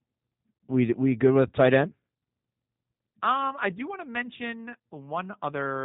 we we good with tight end? Um, I do want to mention one other.